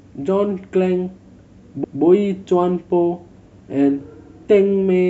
John Clang Boey Chuan Poh and Teng Mah